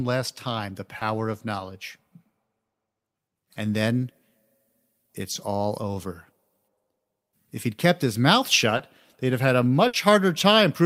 last time the power of knowledge and then it's all over. If he'd kept his mouth shut, they'd have had a much harder time